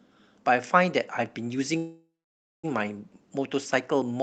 but I find that I've been using my motorcycle